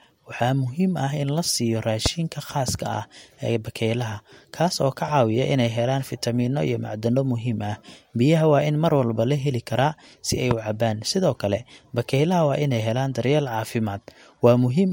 waxaa muhiim ah in loa siiyo raashinka khaaska ah ee bakaylaha, kaas oo ka caawiya inay helaan fiitamiinno iyo macdano muhiim ah. Biyaha waa in mar walba la heli karaa si ay u cabaan. Sidoo kale, bakaylaha waa inay helaan daryeel caafimaad. Waa muhiim